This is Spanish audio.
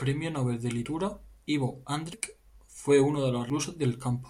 Premio Nobel de Literatura, Ivo Andrić, fue uno de los reclusos del campo.